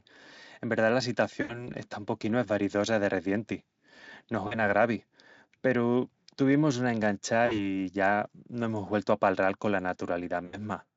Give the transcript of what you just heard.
en verdá la sitación está un poquinu esvarizosa de rezienti... No hue ná gravi peru tuvimus una enganchá i ya no amus güeltu a palral cola naturalidá mesma.